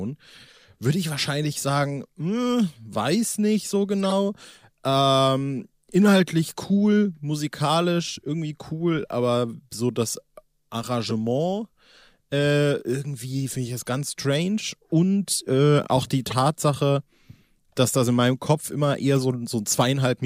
würde ich wahrscheinlich sagen, mh, hm, weiß nicht so genau. Ähm, inhaltlich cool, musikalisch irgendwie cool, aber so das Arrangement äh, irgendwie finde ich es ganz strange und äh, auch die Tatsache, dass das in meinem Kopf immer eher so, so ein zweieinhalbminütiges